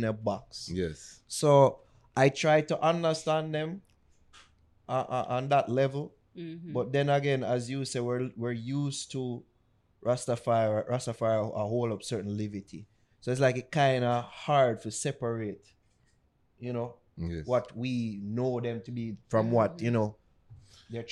a box yes so I try to understand them uh, uh, on that level. Mm-hmm. But then again, as you say, we're we're used to Rastafari Rastafari a whole of certain levity. So it's like it kind of hard to separate, you know, yes. what we know them to be from mm-hmm. what you know they're